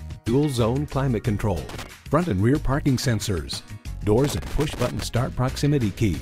dual zone climate control, front and rear parking sensors, doors and push-button start proximity key,